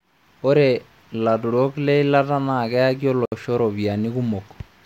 Ore laturok leilata naa keyaki olosho ropiyiani kumok